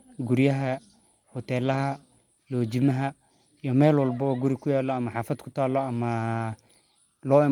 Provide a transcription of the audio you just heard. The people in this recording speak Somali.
guriyaha, hoteelaha, loojimaha iyo meelo walbo wa guri ku yaalo ama xafad ku taalo ama loo